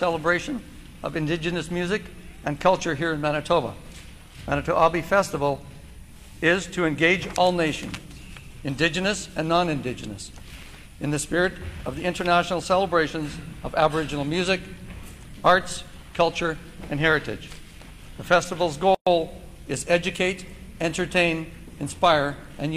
celebration of indigenous music and culture here in Manitoba. Manito Ahbee Festival is to engage all nations, indigenous and non-indigenous, in the spirit of the international celebrations of Aboriginal music, arts, culture, and heritage. The festival's goal is educate, entertain, inspire, and